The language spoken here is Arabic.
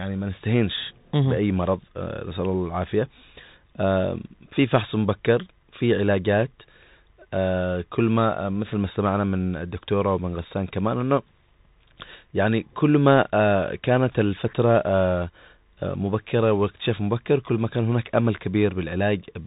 ما نستهينش باي مرض نسال الله العافيه في فحص مبكر في علاجات آه، كل ما آه، مثل ما استمعنا من الدكتوره ومن غسان كمان انه يعني كل ما آه، كانت الفتره مبكره واكتشاف مبكر كل ما كان هناك امل كبير بالعلاج